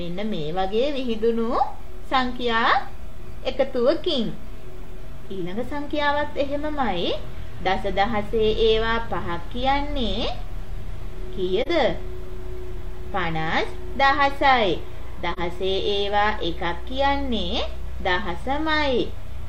මෙන්න මේ වගේ විහිදුණු සංඛ්‍යා එකතුවකින් ඊළඟ සංඛ්‍යාවත් එහෙමමයි දසදහසේ ඒවා පහක් කියන්නේ කීයද? 50000යි. දහසේ ඒවා එකක් කියන්නේ දහසමයි.